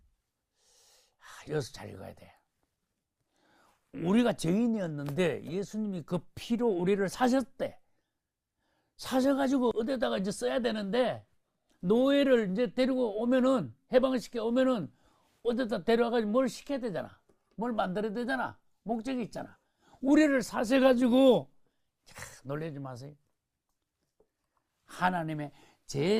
아, 여기서 잘 읽어야 돼. 우리가 죄인이었는데 예수님이 그 피로 우리를 사셨대. 사셔가지고 어디다가 이제 써야 되는데 노예를 이제 데리고 오면은 해방시켜 오면은 어디다 데려와가지고 뭘 시켜야 되잖아. 뭘 만들어야 되잖아. 목적이 있잖아. 우리를 사셔가지고 놀라지 마세요. 하나님의